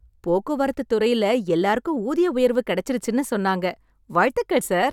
போக்குவரத்து துறைல எல்லாருக்கும் ஊதிய உயர்வு கெடைச்சிருச்சுன்னு சொன்னாங்க... வாழ்த்துகள் சார்.